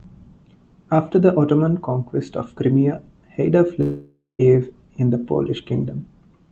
After the Ottoman conquest of Crimea, Hayder fled Kiev in the Polish Kingdom.